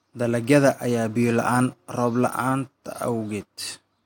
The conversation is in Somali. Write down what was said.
Dalagyada ayaa biyo la'aana roob la'aanta awgeed.